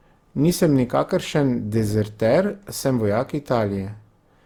Nisem nikakršen dezerter, sem vojak Italije.